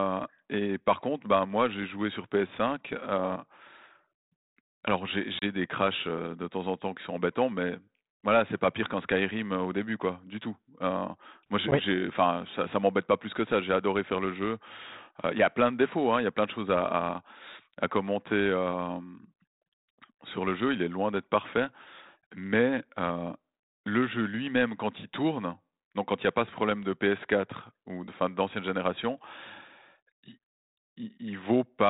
Euh, et par contre, ben, moi j'ai joué sur PS5. Euh, alors j'ai des crashs de temps en temps qui sont embêtants, mais voilà, c'est pas pire qu'un Skyrim au début, quoi, du tout. moi, j'ai, enfin, ça, m'embête pas plus que ça. J'ai adoré faire le jeu. Il y a plein de défauts, hein, il y a plein de choses à, commenter sur le jeu. Il est loin d'être parfait, mais le jeu lui-même, quand il tourne, donc quand il n'y a pas ce problème de PS4 ou de fin d'ancienne génération, il, vaut pas,